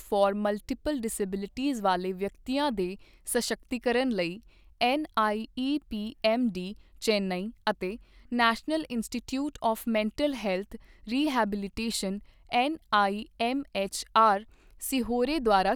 for Multiple Disabilities ਵਾਲੇ ਵਿਅਕਤੀਆਂ ਦੇ ਸਸ਼ਕਤੀਕਰਨ ਲਈ ਐੱਨਆਈਈਪੀਐੱਮਡੀ, ਚੇਨਈ ਅਤੇ National Institute of Mental Health Rehabilitation NIMHR, Sehore ਦੁਆਰਾ